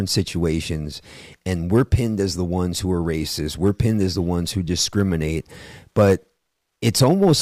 situations, and we're pinned as the ones who are racist. We're pinned as the ones who discriminate. But it's almost